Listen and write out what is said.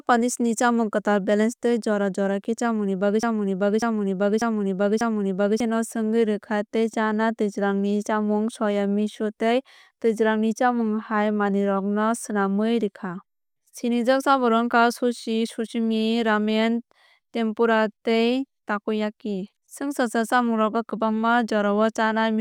Japanese ni chamung kwtal balance tei jora jora khe chamungni bagwi kheno swngwi rwkha tei chana twijlangni chámung soya miso tei twijlangni chámung hai manwirokno swnamwi rwkha. Sinijak chamungrok wngkha sushi sashimi ramen tempura tei takoyaki. Chwngsacha chamungrogo kwbangma jorao chana